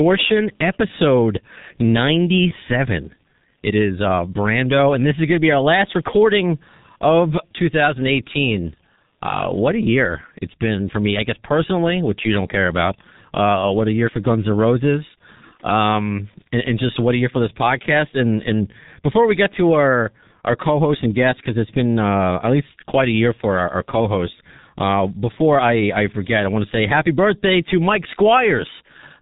Distortion, episode 97. It is uh, Brando, and this is going to be our last recording of 2018. Uh, what a year it's been for me, I guess personally, which you don't care about. Uh, what a year for Guns N' Roses, um, and, and, just what a year for this podcast. And and before we get to our our co-host and guest because it's been uh, at least quite a year for our, our co-host. Uh, before I, I forget, I want to say happy birthday to Mike Squires,